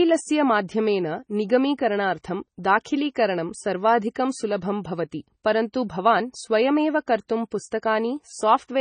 वकिलस्य माध्यमेन निगमीकरणार्थं दाखिलीकरणं सर्वाधिकं सुलभं भवति, परन्तु भवान् स्वयमेव कर्तुं पुस्तकानि, सॉफ्टवेयरं